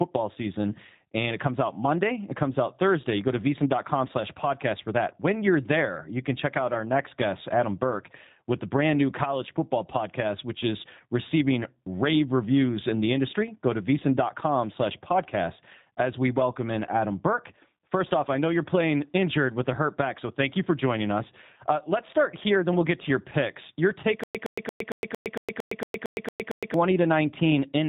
football season, and it comes out Monday. It comes out Thursday. You go to vsin.com slash podcast for that. When you're there, you can check out our next guest, Adam Burke, with the brand new college football podcast, which is receiving rave reviews in the industry. Go to vsin.com slash podcast as we welcome in Adam Burke. First off, I know you're playing injured with a hurt back, so thank you for joining us. Uh, let's start here, then we'll get to your picks. Your takeaways 20 to 19 in